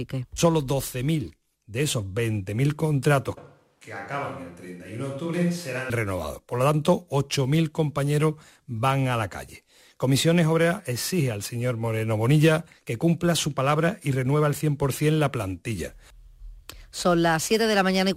Solo 12.000 de esos 20.000 contratos que acaban el 31 de octubre serán renovados. Por lo tanto, 8.000 compañeros van a la calle. Comisiones Obreras exige al señor Moreno Bonilla que cumpla su palabra y renueva al 100% la plantilla. Son las 7 de la mañana y